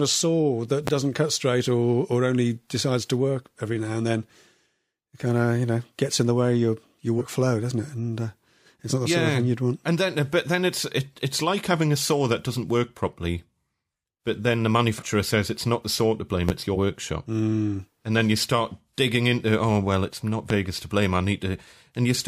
a saw that doesn't cut straight or or only decides to work every now and then kind of you know gets in the way of your your workflow, doesn't it? And uh, it's not the yeah. sort of thing you'd want. And then, but then it's it, it's like having a saw that doesn't work properly. But then the manufacturer says it's not the saw to blame; it's your workshop. Mm. And then you start digging into, oh well, it's not Vegas to blame. I need to, and you